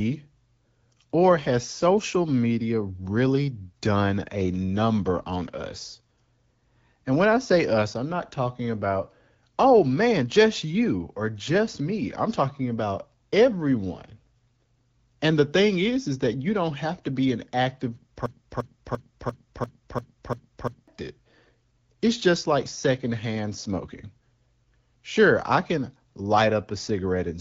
Or has social media really done a number on us? And when I say us, I'm not talking about, oh man, just you or just me. I'm talking about everyone. And the thing is, is that you don't have to be an active affected. It's just like secondhand smoking. Sure, I can light up a cigarette and